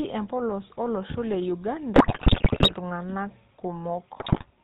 empolos olosho le Uganda iltung'anak kumok.